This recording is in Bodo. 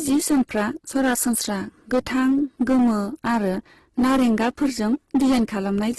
जि जोमफ्रा सरासनस्रा गोथां, गोमो आरो नारें गाबफोरजों डिजाइन खालामनाय